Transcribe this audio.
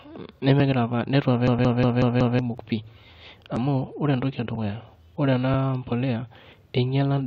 nemekira apa neitu apa ilairemok pi amu ore etoki edukuya ore ena bolea einyiala